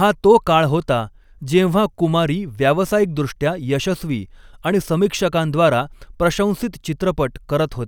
हा तो काळ होता जेव्हा कुमारी व्यावसायिकदृष्ट्या यशस्वी आणि समीक्षकांद्वारा प्रशंसित चित्रपट करत